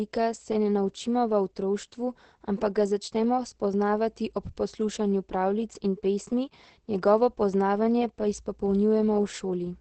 se ne naučimo v otroštvu, ampak ga začnemo spoznavati ob poslušanju pravljic in pesmi, njegovo poznavanje pa izpopolnjujemo v šoli.